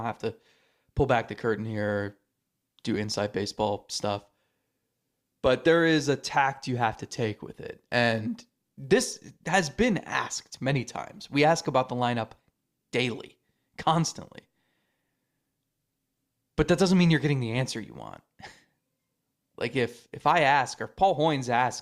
have to pull back the curtain here, do inside baseball stuff. But there is a tact you have to take with it. And this has been asked many times. We ask about the lineup daily, constantly but that doesn't mean you're getting the answer you want. like if if I ask or Paul Hoynes asks,